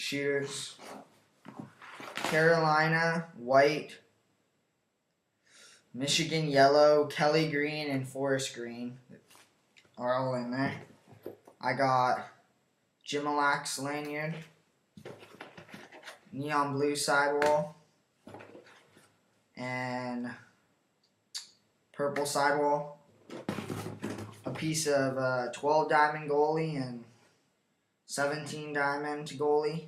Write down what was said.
shooters. Carolina white Michigan yellow, Kelly green, and forest green are all in there. I got Jimalax lanyard, neon blue sidewall, and purple sidewall, a piece of uh, 12 diamond goalie and 17 diamond goalie,